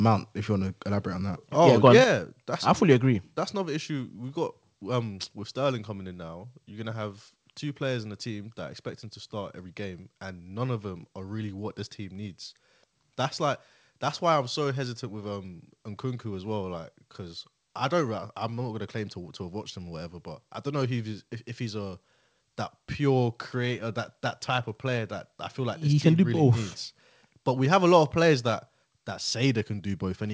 amount. If you want to elaborate on that, oh, Yeah, go Oh on. yeah, that's I fully agree. that's another issue we've got um, with Sterling coming in now. You're gonna have two players in the team that expect him to start every game, and none of them are really what this team needs. That's like that's why I'm so hesitant with um Nkunku as well, like because I don't ra- I'm not i am not going to claim to to have watched him or whatever, but I don't know if he's if, if he's a that pure creator, that that type of player that I feel like this He can team do really both. needs. But we have a lot of players that that Seda can do both